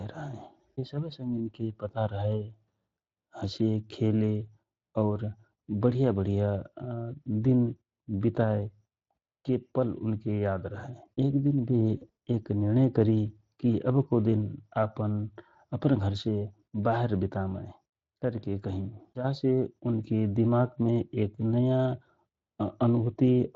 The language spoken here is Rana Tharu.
रहए, जे सवय संगिके पता रहए । हँसे खेले और वढिया बढिया दिन वितायके पल उनके याद रहए । एक दिन बे एक निर्णाय करि अव को दिन आपन घरसे वाहेर वितामय करके कहि जा से उनके दिमागमे नयाँ अनुभुति